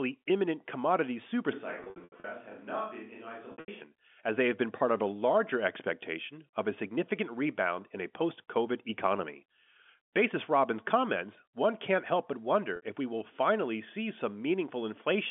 imminent commodity supercycle in the press have not been in isolation, as they have been part of a larger expectation of a significant rebound in a post COVID economy. Basis Robin's comments, one can't help but wonder if we will finally see some meaningful inflation